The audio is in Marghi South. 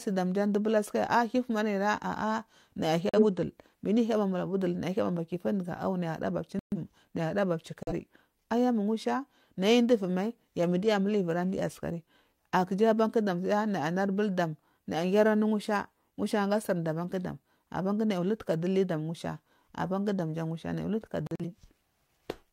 sija du bul asukaya hiya ufumari ah naya hiya budul migu dunyi hiyaba mul budul hiyababakifi umduga naya hudaba chimtum naya hura ba chikari ayamu musha nayidivumal midiya mulvura sukan kujiyi banku damja nayanar buldam naya giri anu musha mushaga surda bandam abanku naya lutu duli dam musha abanku damya musha nay luda duli.